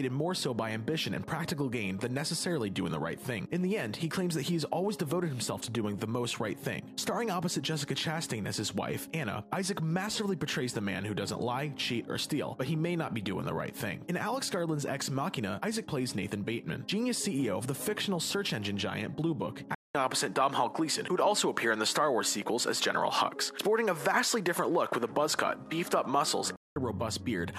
more so by ambition and practical gain than necessarily doing the right thing. In the end, he claims that he is always devoted himself to doing the most right thing. Starring opposite Jessica Chastain as his wife, Anna, Isaac masterfully portrays the man who doesn't lie, cheat, or steal, but he may not be doing the right thing. In Alex Garland's Ex Machina, Isaac plays Nathan Bateman, genius CEO of the fictional search engine giant Blue Book, acting opposite Domhnall Hall Gleeson, who would also appear in the Star Wars sequels as General Hux. Sporting a vastly different look with a buzz cut, beefed up muscles, and a robust beard,